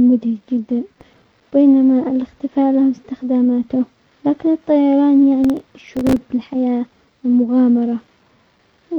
مدهش جدا، بينما الاختفاء له استخداماته، لكن الطيران يعني شعور بالحياة والمغامرة